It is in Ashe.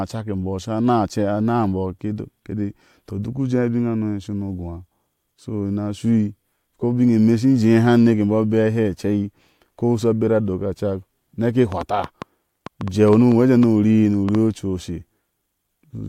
achak e mboo asha naa emboo ana achakemba asa anamboo asa na achakemboo ki do kimboo ujeeh unbiŋ ano ushunu guah so ina shui ko ubiŋe eme ishin jehe aneke nbo. asha nbema a lee achei ko sha bere doka achak neke hwata ujeu nu hwejen nu uri nu rii ochú oshe